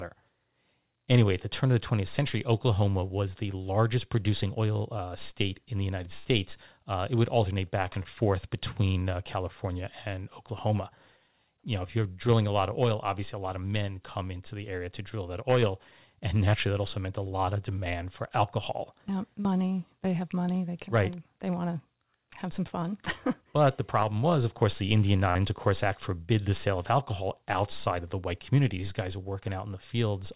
Anyway, at the turn of the 20th century, Oklahoma was the largest producing oil uh, state in the United States. Uh, it would alternate back and forth between uh, California and Oklahoma. You know, if you're drilling a lot of oil, obviously a lot of men come into the area to drill that oil. And naturally, that also meant a lot of demand for alcohol. Now, money. They have money. They can. Right. They want to have some fun. but the problem was, of course, the Indian Non Intercourse Act forbid the sale of alcohol outside of the white community. These guys are working out in the fields